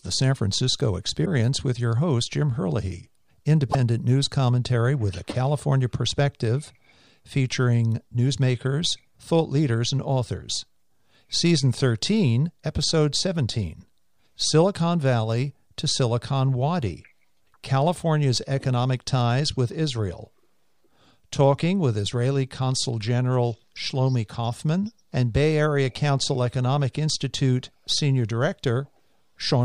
the San Francisco Experience with your host, Jim Herlihy. Independent news commentary with a California perspective featuring newsmakers, thought leaders, and authors. Season 13, Episode 17 Silicon Valley to Silicon Wadi California's Economic Ties with Israel. Talking with Israeli Consul General Shlomi Kofman and Bay Area Council Economic Institute Senior Director Sean